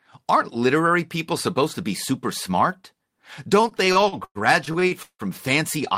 Aren't literary people supposed to be super smart? Don't they all graduate from fancy